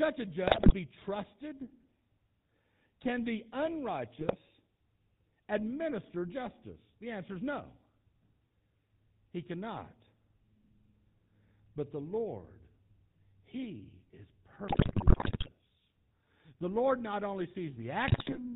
such a judge be trusted? Can the unrighteous administer justice? The answer is no. He cannot. But the Lord, He is perfectly righteous. The Lord not only sees the actions,